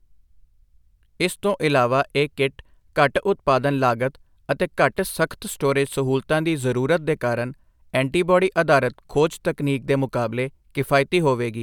ਇਸ ਤੋਂ ਇਲਾਵਾ ਇਹ ਕਿੱਟ ਘੱਟ ਉਤਪਾਦਨ ਲਾਗਤ ਅਤੇ ਘੱਟ ਸਖਤ ਸਟੋਰੇਜ ਸਹੂਲਤਾਂ ਦੀ ਜ਼ਰੂਰਤ ਦੇ ਕਾਰਨ ਐਂਟੀਬੌਡੀ ਅਧਾਰਤ ਖੋਜ ਤਕਨੀਕ ਦੇ ਮੁਕਾਬਲੇ ਕਿਫਾਇਤੀ ਹੋਵੇਗੀ।